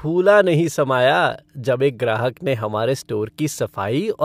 फूला नहीं समाया जब एक ग्राहक ने हमारे स्टोर की सफाई